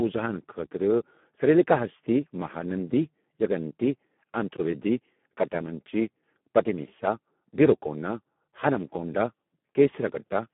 پوٗزاہن خٲطرٕ Srikalahasti, Mahanandi, Yaganti, Antarvedi, Katamanchi, Pattiseema, Bhairavakona, Hanamkonda, Keesaragutta,